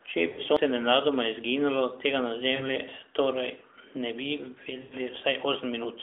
Če Sonce nenadoma izginilo, tega na Zemlji torej ne bi vedeli vsaj osem minut.